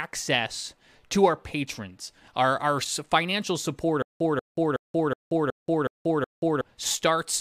access to our patrons, our, our financial supporter starts